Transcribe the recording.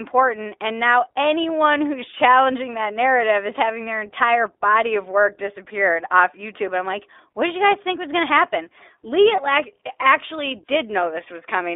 important. And now anyone who's challenging that narrative is having their entire body of work disappeared off YouTube. And I'm like, what did you guys think was going to happen? Lee actually did know this was coming